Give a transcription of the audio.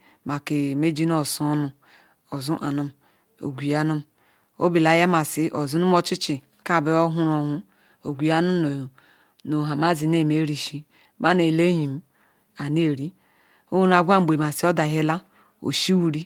mah kemeji nu ou onu ozu-anum ogwuyamum orlikiri okpa oʊu omah oze ozunumn obele oyamasi ozunum ochichi abah huru ohu ngwuyanum nhamaji emeh rush mama ele enyi ayi neh eri owere Agwa ngbe masila odehela oshi wuri